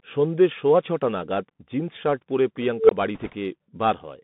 সন্ধে সওয়া ছটা নাগাদ, জিন্সশার্ট পরে প্রিয়াঙ্কা বাড়ি থেকে বার হয়